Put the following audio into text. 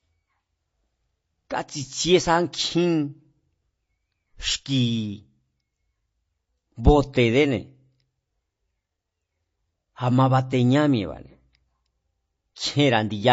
kátsitsíé sa nkjín xki̱ bote̱déne̱, a̱ma bateñámi̱e̱ba̱ne̱, kjienra̱ ndiya